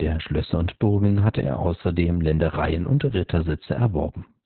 der Schlösser und Burgen hatte er außerdem Ländereien und Rittersitze erworben.